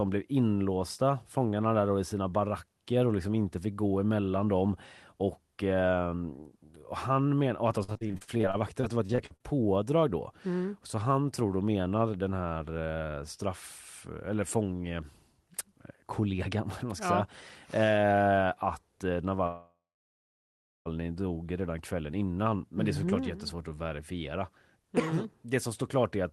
de blev inlåsta, fångarna där då i sina baracker och liksom inte fick gå emellan dem. Och och, ehm, och han men, och att de satte in flera vakter, att det var ett jäkla pådrag då. Mm. Så han tror då menar den här eh, straff eller fånge kollegan, man ska säga, eh, att eh, Navalny dog redan kvällen innan. Men det är såklart mm. jättesvårt att verifiera. Mm. Det som står klart är att